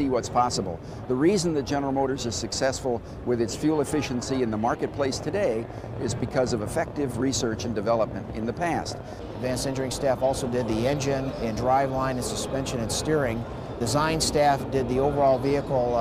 what's possible. The reason that General Motors is successful with its fuel efficiency in the marketplace today is because of effective research and development in the past. Advanced engineering staff also did the engine and driveline and suspension and steering. Design staff did the overall vehicle uh,